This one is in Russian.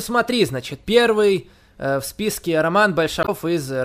смотри, значит, первый э, в списке Роман Большаков из